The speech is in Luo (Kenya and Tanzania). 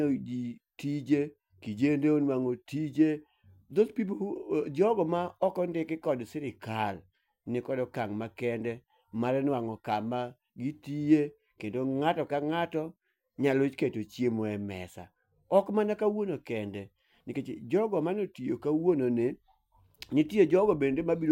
ji tije, kijende onwango' tije jogo ma okondiki kod sirikal nikod okang' makende mar nwango' kama gitiye kendo nga'to ka nga'to nyalo keto chiemo e mesa, ok mana kawuono kende nikech jogo manie otiyo kawuononi nitie jogo bende ma biro